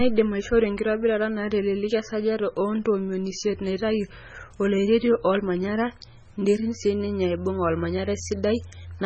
idim aishoru enkitobira naata eleleki esajata oo ntomini isiet neitayu oloireruo lolmanyara nridim siininye aibunga olmanyara esidai